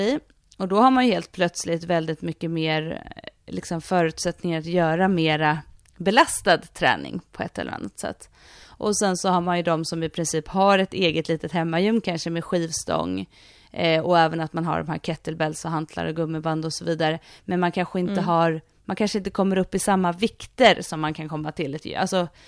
Och då har man ju helt plötsligt väldigt mycket mer eh, liksom, förutsättningar att göra mera belastad träning på ett eller annat sätt. Och sen så har man ju de som i princip har ett eget litet hemmagym kanske med skivstång, Eh, och även att man har de här kettlebells och hantlar och gummiband och så vidare. Men man kanske inte mm. har man kanske inte kommer upp i samma vikter som man kan komma till ett Alltså,